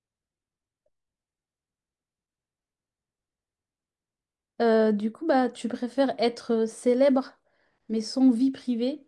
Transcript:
Euh, du coup, bah, tu préfères être euh, célèbre mais sans vie privée